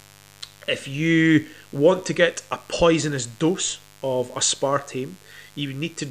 If you want to get a poisonous dose of aspartame, you would need to